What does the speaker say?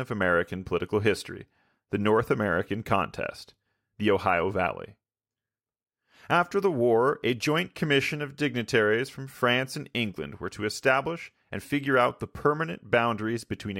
of American Political History, the North American Contest, the Ohio Valley. After the war, a joint commission of dignitaries from France and England were to establish and figure out the permanent boundaries between